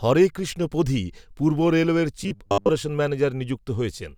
হরে কৃষ্ণ পধি পূর্ব রেলওয়ের chief operation manager নিযুক্ত হয়েছেন